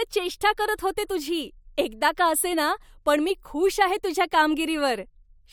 चेष्टा करत होते तुझी. एकदा का असेना, पण मी खूष आहे तुझ्या कामगिरीवर.